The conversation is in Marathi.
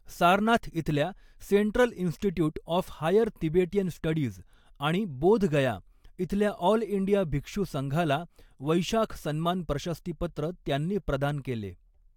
सारनाथ इथल्या Central Institute of Higher Tibetan Studies आणि बोध गया इथल्या ऑल इंडिया भिक्षू संघाला वैशाख सन्मान प्रशस्ती पत्र त्यांनी प्रदान केले.